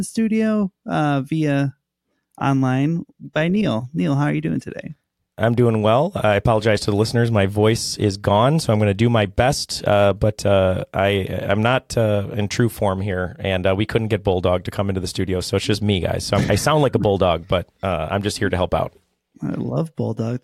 the studio uh, via online by Neal. Neal, how are you doing today? I'm doing well. I apologize to the listeners. My voice is gone, so I'm going to do my best. Uh, but uh, I I'm not uh, in true form here, and uh, we couldn't get Bulldog to come into the studio, so it's just me, guys. So I'm, i sound like a bulldog, but uh, I'm just here to help out. I love Bulldog.